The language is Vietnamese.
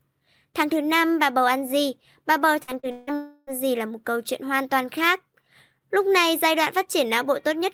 Tháng thứ năm bà bầu ăn gì? Bà bầu tháng thứ năm gì là một câu chuyện hoàn toàn khác. Lúc này giai đoạn phát triển não bộ tốt nhất